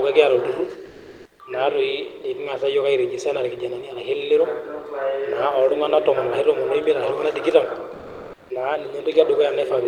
aaku kieta olturrur naa doi likingass yook airenye anaa sii duo elelero naa oltungana tomon oimiet ana duo ninye tikitam, naa ninye ntoki edukuya nikifaa duo